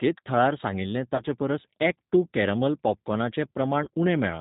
संकेतथळार सांगिल्लें ताचे परस ॲक्ट टू केरामेल पॉपकॉर्नाचें प्रमाण उणें मेळ्ळां.